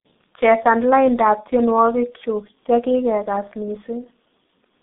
chesan laindab tyenwogikchuk chegigegaas mising